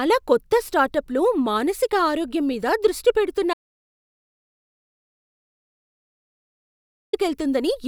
చాలా కొత్త స్టార్టప్లు మానసిక ఆరోగ్యం మీద దృష్టి పెడుతున్నాయి! ముందుకెళ్తుందని